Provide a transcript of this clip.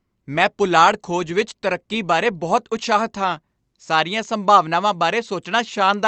ਮੈਂ ਪੁਲਾੜ ਖੋਜ ਵਿੱਚ ਤਰੱਕੀ ਬਾਰੇ ਬਹੁਤ ਉਤਸ਼ਾਹਿਤ ਹਾਂ! ਸਾਰੀਆਂ ਸੰਭਾਵਨਾਵਾਂ ਬਾਰੇ ਸੋਚਣਾ ਸ਼ਾਨਦਾਰ